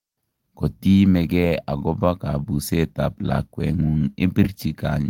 Kotiimekee akobo kabuuset ab lakwetngung' ibirchi